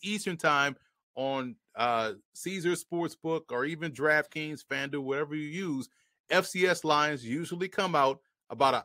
Eastern time on uh, Caesar Sportsbook or even DraftKings, FanDuel, whatever you use, FCS lines usually come out about an